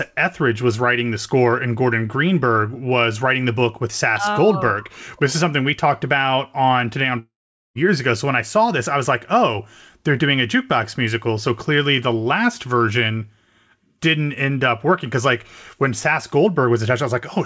Etheridge was writing the score and Gordon Greenberg was writing the book with Sass oh. Goldberg. This is something we talked about on Today on years ago. So when I saw this, I was like, "Oh, they're doing a jukebox musical." So clearly the last version didn't end up working because like when Sas Goldberg was attached, I was like, oh,